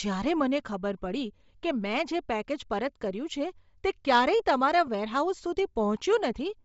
જ્યારે મને ખબર પડી કે મેં જે પેકેજ પરત કર્યું છે તે ક્યારેય તમારા વેરહાઉસ સુધી પહોંચ્યું નથી